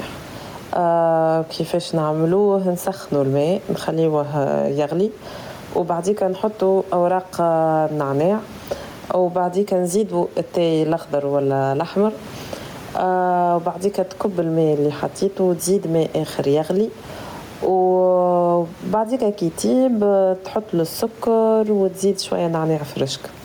كيفاش نعملوه نسخنو الماء نخليوه يغلي و بعديكا نحطو اوراق النعناع و بعديكا تزيدو التاي لخضر ولا الاحمر بعديكا تكب الماء لي حطيتو و تزيد ماء اخر يغلي و بعديكا كي يطيب تحطلو السكر و تزيد شوية نعناع فرشك